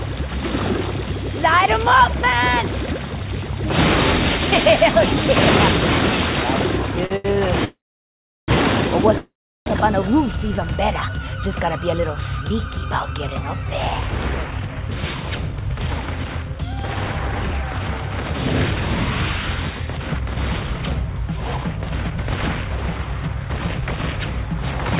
Light him up, man! But what's up on the roof's even better. Just gotta be a little sneaky about getting up there.